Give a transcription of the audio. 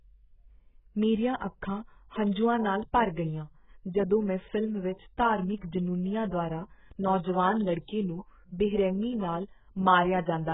ਮੇਰੀਆਂ ਅੱਖਾਂ ਹੰਝੂਆਂ ਨਾਲ ਭਰ ਗਈਆਂ ਜਦੋਂ ਮੈਂ ਫ਼ਿਲਮ ਵਿੱਚ ਧਾਰਮਿਕ ਜਨੂੰਨੀਆਂ ਦੁਆਰਾ ਨੌਜਵਾਨ ਲੜਕੇ ਨੂੰ ਬੇਰਹਿਮੀ ਨਾਲ ਮਾਰਿਆ ਜਾਂਦਾ